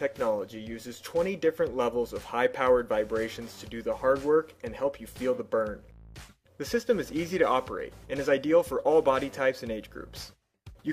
technology uses 20 different levels of high powered vibrations to do the hard work and help you feel the burn. The system is easy to operate and is ideal for all body types and age groups. You